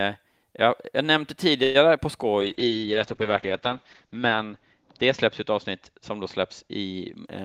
Jag, jag nämnde tidigare på skoj i Rätt upp i verkligheten, men det släpps ett avsnitt som då släpps i